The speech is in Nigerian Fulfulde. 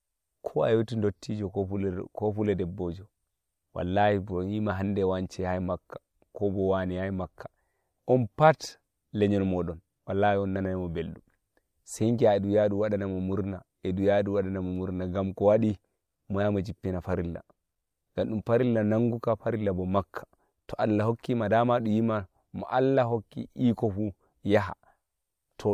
ko a heutu dottijo ko fullo debbojo wallahi bo yima hande wance yahai makka kobo wane yahai makka kobo wane yahai makka on pat lenyol modon wallahi on nanai mo beldum sei ni gi'a e ɗun yaha e ɗun waɗa namo murna e ɗun yaha e dum wadana mo murna ngam ko waɗi mo yahai mo jippina farilla ngam ɗun farilla nanguka mo farillah bo makka to Allah hokkuma dama yima mo Allah hokki mo fuu yaha to